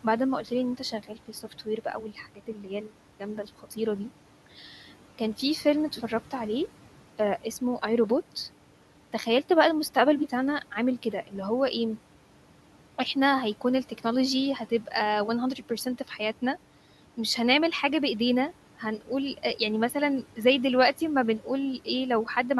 بعد ما قلت لي ان انت شغال في السوفت وير بقى والحاجات اللي هي الجامده الخطيره دي كان في فيلم اتفرجت عليه آه اسمه اي روبوت تخيلت بقى المستقبل بتاعنا عامل كده اللي هو ايه احنا هيكون التكنولوجي هتبقى 100% في حياتنا مش هنعمل حاجة بإيدينا هنقول يعني مثلا زي دلوقتي ما بنقول ايه لو حد